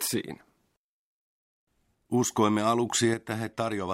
metsiin. Uskoimme aluksi, että he tarjoavat